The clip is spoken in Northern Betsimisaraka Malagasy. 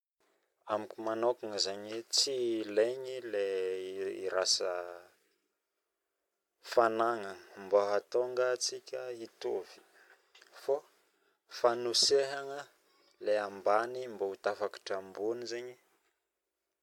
Amiko manaoka zagny lay irasa fanagnana mba hatonga tsika hitovy fao fanosehagna lay Ambany mbao ho tafakatra ambony zaigny